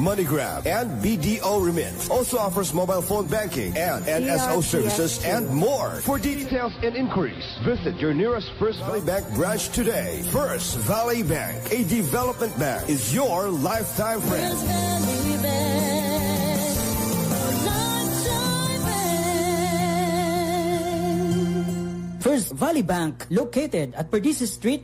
MoneyGram, and BDO Remit. Also offers mobile phone banking and NSO services and more. For details and inquiries, visit at your nearest First Valley Bank branch today. First Valley Bank, a development bank, is your lifetime friend. First Valley Bank, located at Perdices Street,